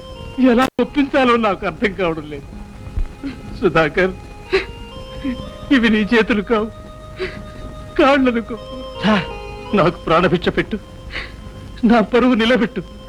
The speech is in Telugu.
ఎలా ఒప్పించాలో నాకు అర్థం కావడం లేదు సుధాకర్ ఇవి నీ చేతులు కావు కాళ్ళనుకో నాకు ప్రాణభిక్ష పెట్టు నా పరువు నిలబెట్టు